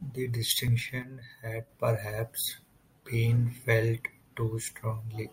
The distinction had perhaps been felt too strongly.